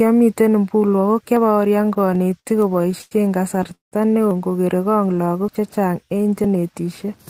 kiamiten Mbulu ako kyabaorian kanetiik kobaishen kasarta neon kokere kong lakook chechang en chenetiishe